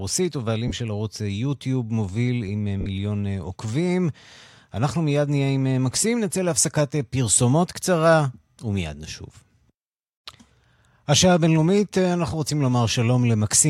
הרוסית ובעלים של ערוץ יוטיוב מוביל עם מיליון עוקבים. אנחנו מיד נהיה עם מקסים, נצא להפסקת פרסומות קצרה ומיד נשוב. השעה הבינלאומית, אנחנו רוצים לומר שלום למקסים